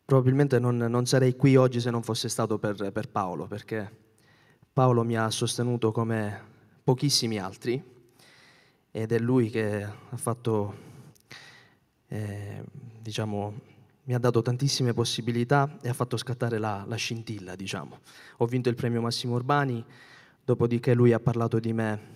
probabilmente non, non sarei qui oggi se non fosse stato per, per Paolo, perché Paolo mi ha sostenuto come pochissimi altri ed è lui che ha fatto, eh, diciamo, mi ha dato tantissime possibilità e ha fatto scattare la, la scintilla, diciamo. Ho vinto il premio Massimo Urbani Dopodiché lui ha parlato di me